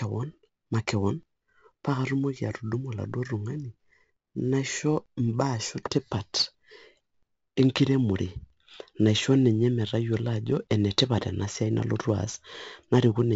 kewon, makewon paa katumoki atudumu oladuo tungani naisho imbaa etipat enkiremore naisho ninye metayiolo ajo ene tipat ena siai nalotu aas, nariku